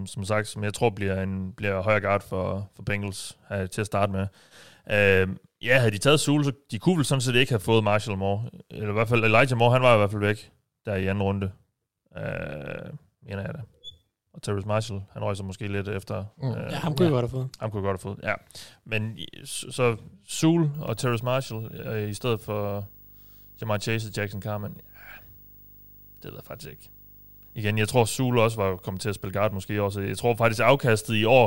som sagt, som jeg tror bliver en bliver højere guard for, for Bengals øh, til at starte med. Øh, ja, havde de taget Sule, så de kunne vel sådan set ikke have fået Marshall Moore. Eller i hvert fald Elijah Moore, han var i hvert fald væk der i anden runde. Øh, mener jeg da. Og Terrence Marshall, han røg så måske lidt efter. Mm. Øh, ja, ham kunne ja. jeg godt have fået. Ham kunne jeg godt have fået, ja. Men så, Sul og Terrence Marshall øh, i stedet for Jamar Chase og Jackson Carman, ja, det ved jeg faktisk ikke. Igen, jeg tror, Sul også var kommet til at spille guard måske også. Jeg tror faktisk, afkastet i år